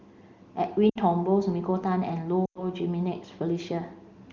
Edwin Thumboo Sumiko Tan and Low Jimenez Felicia